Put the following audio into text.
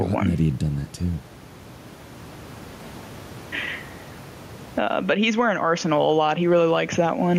oh, that he had done that too. Uh, but he's wearing Arsenal a lot. He really likes that one.